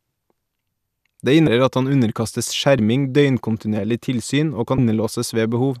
Det innebærer at han underkastes skjerming, døgnkontinuerlig tilsyn og kan innelåses ved behov.